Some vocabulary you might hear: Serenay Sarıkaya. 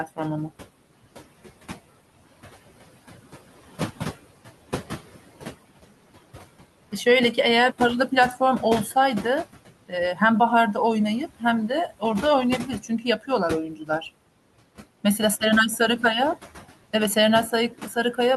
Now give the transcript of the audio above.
platforma mı? E, Şöyle ki eğer paralı platform olsaydı e, hem baharda oynayıp hem de orada oynayabilir. Çünkü yapıyorlar oyuncular. Mesela Serenay Sarıkaya evet Serenay Sarı- Sarıkaya